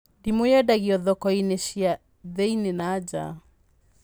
Ndimũ yendagio thoko-inĩ cia thĩiniĩ na nja